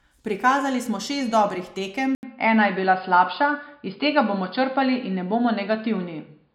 Prikazali smo šest dobrih tekem, ena je bila slabša, iz tega bomo črpali in ne bomo negativni.